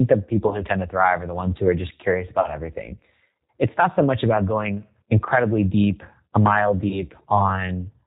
the people who tend to thrive are the ones who are just curious about everything. It's not so much about going incredibly deep, a mile deep on